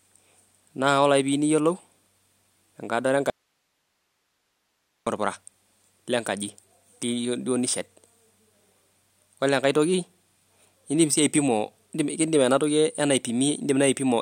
naa ore ake pee iyiolou enkadoro enkaji orpura lengaji , ore enkai toki naa idim sii aipimo